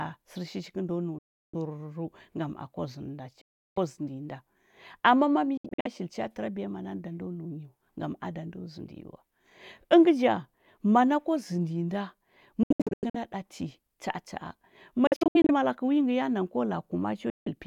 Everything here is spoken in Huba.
la’a sɚr shishi kɚnda nɚu tsuru ngam akwa zɚndɚ nda cha kwa zɚnda nda ama ma mihiɓya shili cha tɚra biyama nani da ndo nɚu nyi wa ngam ada ndo zɚndɚ nyi wa ɚngɚ ja, mana kwa zɚndɚ nyi nda muvuɗɚ kɚnda ɗabi cha’a cha’a. macha wi nɚ malakɚ wi ngɚ win a nga, ko la’a ku ma’a cho shili